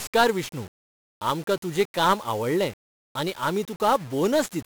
नमस्कार विष्णू, आमकां तुजें काम आवडलें आनी आमी तुका बोनस दितात.